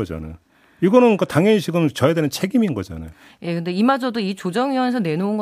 거잖아요. 이거는 그러니까 당연히 지금 져야 되는 책임인 거잖아요. 예, 근데 이마저도 이 조정위원회에서 내놓은